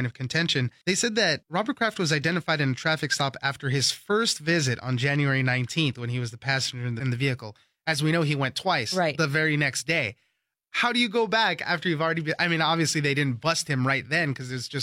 of contention. They said that Robert Kraft was identified in a traffic stop after his first visit on January 19th when he was the passenger in the vehicle. As we know, he went twice right. the very next day. How do you go back after you've already been? I mean, obviously, they didn't bust him right then because it's just